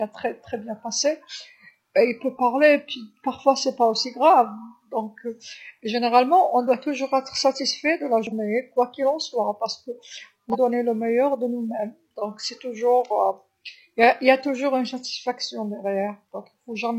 دائمًا هناك دائمًا رضا خلفه